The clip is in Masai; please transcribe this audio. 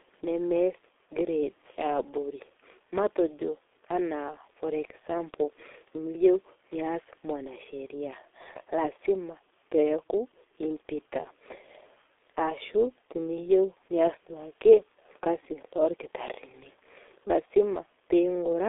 nemeaz grade eaborii, matejo ana for example miyeu nias mwanasheria lazima peaku impitaa, ashuu iyeu duake nias lkazi lolkitarinii lazima peyie ing'uraa